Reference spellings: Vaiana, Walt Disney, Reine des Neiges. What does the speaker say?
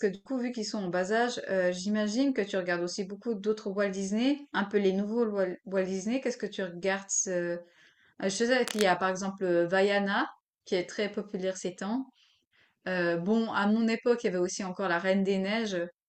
que du coup, vu qu'ils sont en bas âge, euh, j'imagine que tu regardes aussi beaucoup d'autres Walt Disney, un peu les nouveaux Wal- Walt Disney. Qu'est-ce que tu regardes euh, Je sais qu'il y a par exemple euh, Vaiana, qui est très populaire ces temps. Euh, bon, à mon époque, il y avait aussi encore la Reine des Neiges.